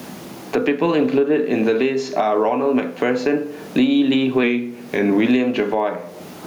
The People included in The list Are Ronald MacPherson Lee Li Hui and William Jervois